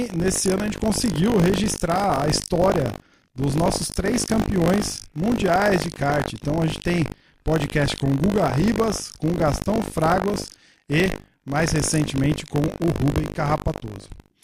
nesse ano a gente conseguiu registrar a história dos nossos três campeões mundiais de kart. Então a gente tem podcast com o Guga Ribas, com o Gastão Fraguas e, mais recentemente, com o Rubem Carrapatoso.